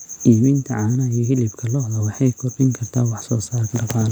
iibinta caanaha iyo hilibka lo'da waxay kordhin kartaa wax soo saarka dhaqaalaha.